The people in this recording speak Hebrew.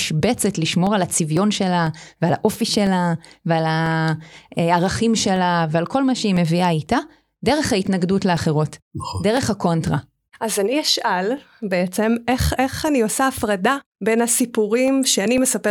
משבצת לשמור על הצביון שלה ועל האופי שלה ועל אה, הערכים שלה ועל כל מה שהיא מביאה איתה, דרך ההתנגדות לאחרות, נכון. דרך הקונטרה. אז אני אשאל בעצם איך, איך אני עושה הפרדה בין הסיפורים שאני מספרת